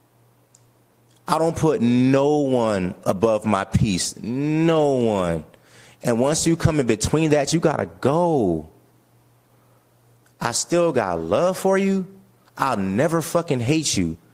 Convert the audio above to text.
I don't put no one above my peace. No one. And once you come in between that, you got to go. I still got love for you. I'll never fucking hate you.